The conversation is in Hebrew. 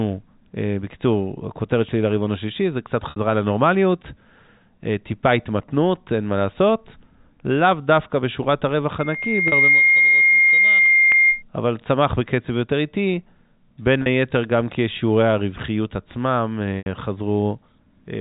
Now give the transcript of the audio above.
בקיצור, הכותרת שלי לרבעון השישי, זה קצת חזרה לנורמליות, טיפה התמתנות, אין מה לעשות. לאו דווקא בשורת הרווח הנקי, בהרבה מאוד חברות הוא צמח. אבל צמח בקצב יותר איטי, בין היתר גם כי שיעורי הרווחיות עצמם אה, חזרו אה,